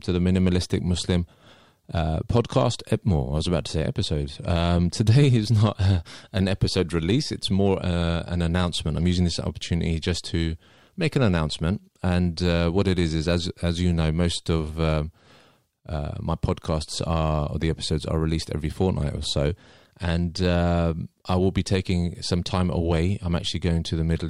to the Minimalistic Muslim uh, podcast. Ep- more, I was about to say episode. Um, today is not uh, an episode release, it's more uh, an announcement. I'm using this opportunity just to make an announcement. And uh, what it is, is as, as you know, most of um, uh, my podcasts are, or the episodes are released every fortnight or so. And um, I will be taking some time away. I'm actually going to the Middle